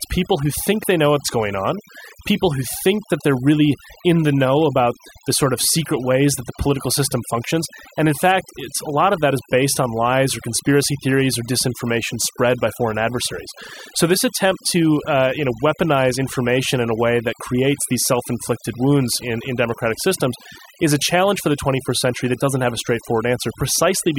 people who think they know what's going on, people who think that they're really in the know about the sort of secret ways that the political political system functions. And in fact, it's a lot of that is based on lies or conspiracy theories or disinformation spread by foreign adversaries. So this attempt to uh, you know weaponize information in a way that creates these self-inflicted wounds in, in democratic systems is a challenge for the 21st century that doesn't have a straightforward answer precisely